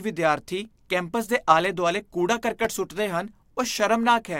ਵਿਦਿਆਰਥੀ ਕੈਂਪਸ ਦੇ ਆਲੇ ਦੁਆਲੇ ਕੂੜਾ ਕਰਕਟ ਸੁੱਟਦੇ ਹਨ, ਉਹ ਸ਼ਰਮਨਾਕ ਹੈ